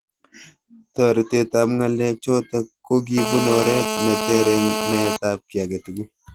Toretet ab ng'alek chotok kokibun oret neter eng naet ab ki age tugul.